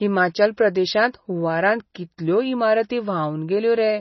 हिमाचल प्रदेशांत हुंवारान कितल्यो इमारती व्हांवन गेल्यो रे.